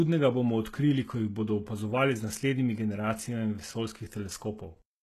čudnega bomo odkrili, ko jih bodo opazovali z naslednjimi generacijami vesoljskih teleskopov?